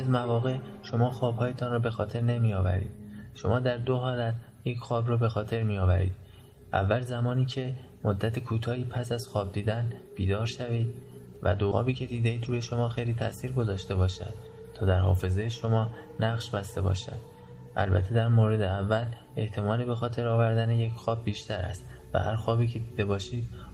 از مواقع شما خوابهایتان را به خاطر نمی آورید شما در دو حالت یک خواب را به خاطر می آورید. اول زمانی که مدت کوتاهی پس از خواب دیدن بیدار شوید و دوم خوابی که دیدید روی شما خیلی تاثیر گذاشته باشد تا در حافظه شما نقش بسته باشد البته در مورد اول احتمالی به خاطر آوردن یک خواب بیشتر است و هر خوابی که دیده باشید